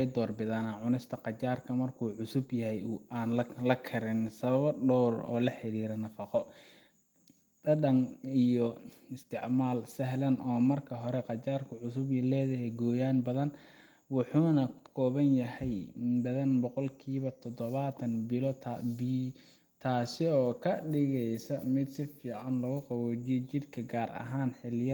door bidaan cunista qajaarka marka uu cusub yahay oo aan la karin sababo dhowr ah oo la xiriira nafaqo, dhadhan iyo isticmaal sahlan marka hore qajaarka cusub wuxuu leeyahay qoyaan badan wuxuuna ka kooban yahay in ka badan boqolkiiba todobaatan biyo taasoo ka dhigaysa mid si fiican u qaboojiya jidhka gaar ahaan xilliyada